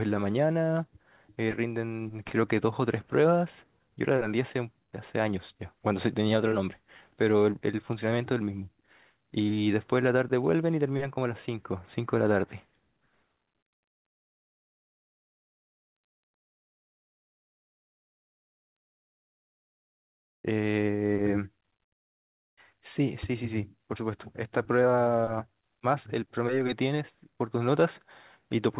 en la mañana, eh, rinden creo que dos o tres pruebas. Yo la rendí hace, un- hace años ya, cuando se tenía otro nombre, pero el, el funcionamiento es el mismo. Y después de la tarde vuelven y terminan como a las cinco, cinco de la tarde. Eh, Sí, sí, sí, sí, por supuesto. Esta prueba más el promedio que tienes por tus notas y tu